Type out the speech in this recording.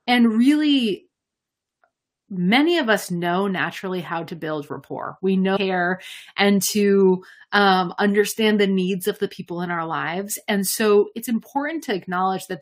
And really many of us know naturally how to build rapport. We know care and to um, understand the needs of the people in our lives. And so it's important to acknowledge that